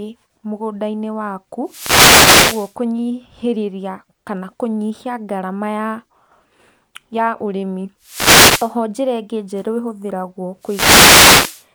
mũgũnda-inĩ waku, na koguo kũnyihia ngarama ya ũrĩmi, oho njĩra ĩngĩ njerũ ĩhũthĩragwo kũiga maĩ,